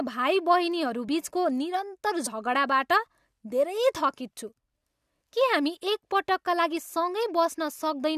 भाइबहिनीहरू बिचको निरन्तर झगडाबाट धेरै थकित छु। के हामी एक पटकका लागि सँगै बस्न सक्दैनौँ